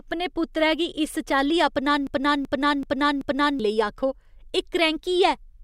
अपने पुत्तरै गी इस चाल्ली अपना लेई आखो। एह् क्रैंह्की ऐ।